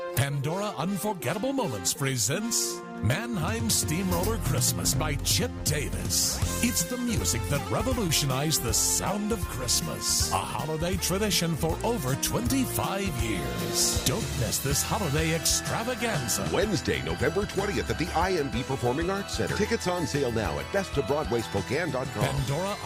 Pandora Unforgettable Moments presents Mannheim Steamroller Christmas by Chip Davis. It's the music that revolutionized the sound of Christmas, a holiday tradition for over 25 years. Don't miss this holiday extravaganza. Wednesday, November 20th at the INB Performing Arts Center. Tickets on sale now at bestofbroadwayspokane.com. Pandora